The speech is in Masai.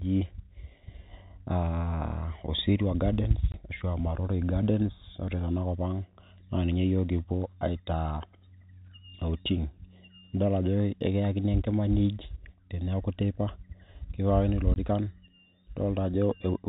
naji ah Osirwa Gardens ashua Maroroi Gardens. Ore tenakop ang',na ninye yiok kipuo aitaa outing. Idol ajo ekiyakini enkima niij, teneku teipa. Nikipikakini ilorikan. Idolta ajo